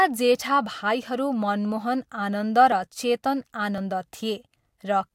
जेठा भाइहरू मनमोहन आनन्द र चेतन आनन्द थिए र